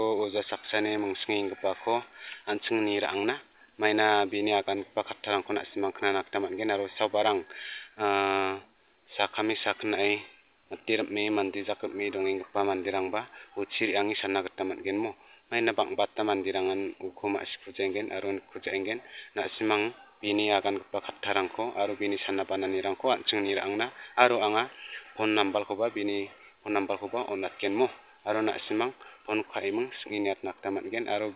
uza saksani mungsngi an ceng ni rangna maina bini akan kena nak nakta gen, aro sabarang eh, sakami saknai me mandi jakmi dongengpa mandirang ba utsiri angi sanna gata gen mo maina bang batta mandirangan uko masiku jenggen aro nuku jenggen simang bini akan gepa kattarangko aro bini sanna an ceng ni angna, aro anga pon nambal ko ba bini phone number onat ken mo aro na simang pon khai mang snginiat nak tamat gen aro